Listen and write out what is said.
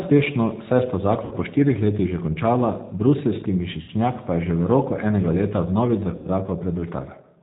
Neuspešno, saj sta zakon po štirih letih že končala, bruseljski mišičnjak pa je že v roku enega leta vnovič zakorakal pred oltar.